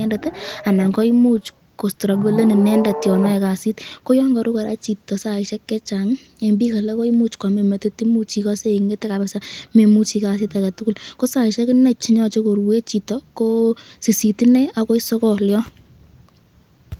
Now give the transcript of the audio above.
inendet anan koimuch ko stragolen inendet yon ae kasit, ko yan karuu koraa chito saisyek chechang eng bik alak koimuch kwamin metit , koimuch ikase ingete kabisa memuchi kasit aketukul ko saisyek inei cheyoche koruen chito ko sisit inei akoi sokol yon.